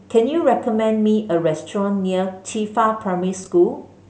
can you recommend me a restaurant near Qifa Primary School